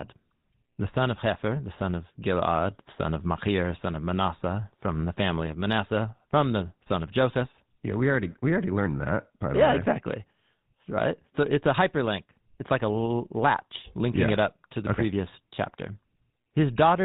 the son of Hepher, the son of Gilead, son of Machir, son of Manasseh, from the family of Manasseh, from the son of Joseph. Yeah, we already we already learned that. By the yeah, way. exactly. Right. So it's a hyperlink. It's like a latch linking yeah. it up to the okay. previous chapter. His daughters